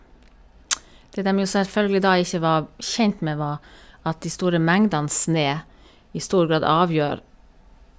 Det dem jo selvfølgelig da ikke var kjent med var at de store mengdene snø i stor grad avgjør